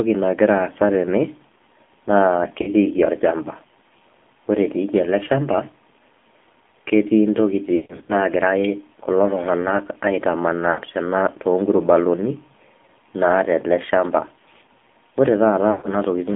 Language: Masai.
entoki nagira aasa tene na ketiiki olchampa. ore etiiki ele shampa, ketii ntokitin naagirae kulotunganak aitamanaa too nkurbaloni, naa tele shampa, ore taata kuna tokitin